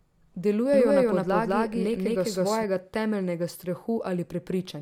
Delujejo na podlagi nekega svojega temeljnega strahu ali prepričanja.